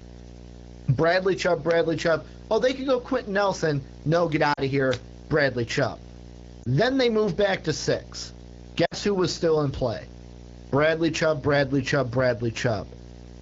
Bradley Chubb, Bradley Chubb. Oh, they could go Quenton Nelson. No, get out of here, Bradley Chubb. Then they moved back to six. Guess who was still in play? Bradley Chubb, Bradley Chubb, Bradley Chubb.